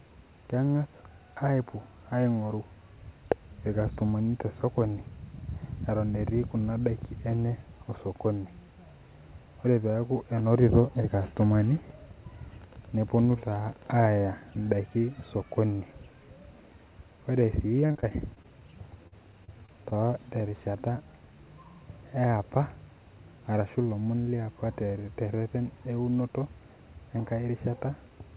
keengasa apuo aingoru irkastomani lenye tosokoni ata etii ndakini enye osokoni ore peaku enotito irkastomani neponu si aya ndakin osokoni ore si enkae terishata eapa arashu lomon leapa tereten eunoto enkae rishata